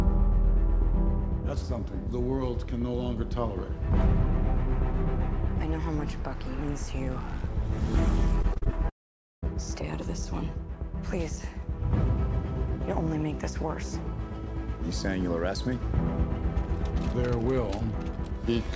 That's something the world can no longer tolerate. I know how much Bucky means to you. Stay out of this one. Please. You'll only make this worse. You saying you'll arrest me? There will be